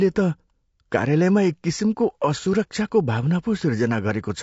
त कार्यालयमा एककिसिमको असुरक्षाको भावना पो सिर्जना गरेको